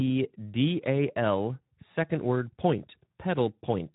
E D A L, second word point, pedal point.